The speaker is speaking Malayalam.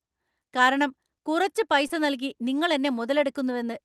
കാരണം കുറച്ച് പൈസ നൽകി നിങ്ങൾ എന്നെ മുതലെടുക്കുന്നുവെന്ന്